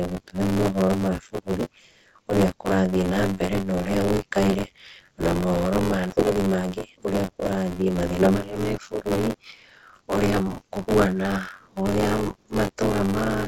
gũtũhe mohoro ma bũrũri ũrĩa kũrathiĩ nambere na ũrĩa gũikaire, na mohoro ma mabũrũri mangĩ ũrĩa kũrathiĩ, mathĩna marĩa me-bũrũrĩ, ũrĩa kũhuana, ũrĩa matũra